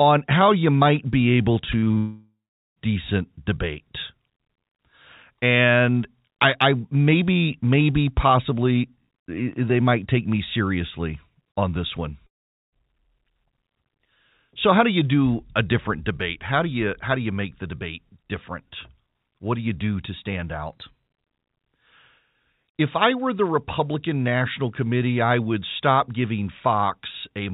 on how you might be able to decent debate. And I, I maybe, maybe, possibly, eh, they might take me seriously on this one. So how do you do a different debate? How do you how do you make the debate different? What do you do to stand out? If I were the Republican National Committee, I would stop giving Fox a